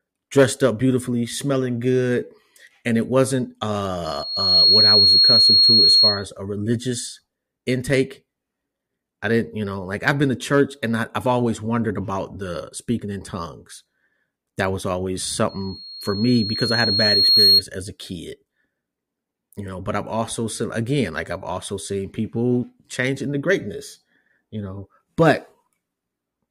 dressed up beautifully, smelling good, and it wasn't uh, uh, what I was accustomed to as far as a religious intake. I didn't, you know, like I've been to church and I, I've always wondered about the speaking in tongues. That was always something for me because I had a bad experience as a kid. You know, but I've also seen again, like I've also seen people change into greatness. You know, but